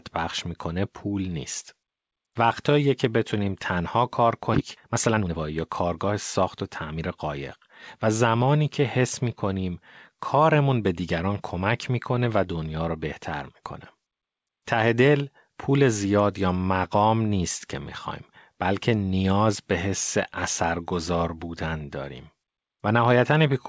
بخش میکنه پول نیست وقتایی که بتونیم تنها کار کنیم کوچیک مثلا نونوایی یا کارگاه ساخت و تعمیر قایق و زمانی که حس کنیم، کارمون به دیگران کمک میکنه و دنیا رو بهتر میکنه ته دل پول زیاد یا مقام نیست که میخوایم بلکه نیاز به حس اثرگذار بودن داریم و نهایتاً بیکور